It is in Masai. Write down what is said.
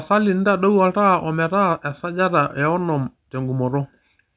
tapasali ntadoi oltaa ometaa esajata eonom tengumoto